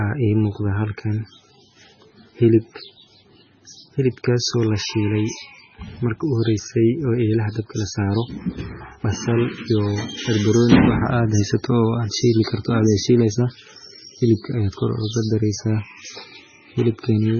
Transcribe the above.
ii muqada halkan hilib lashiile marki uhoreyso oo dabka lasaare hilibka ayaa kor ooga dareysa